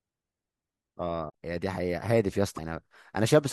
اه هي دي حقيقة هادف يا اسطى يعني انا أنا شايف